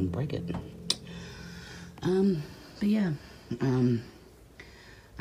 break it. Um, but yeah, um,